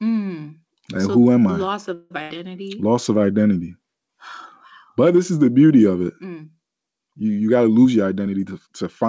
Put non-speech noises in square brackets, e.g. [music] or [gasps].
Mm. Like, so who am I? Loss of identity. Loss of identity. [gasps] But this is the beauty of it. Mm. You you got to lose your identity to to find